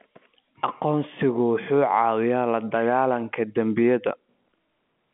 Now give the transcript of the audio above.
Aqoonsigu wuxuu caawiyaa la dagaallanka dembiyada.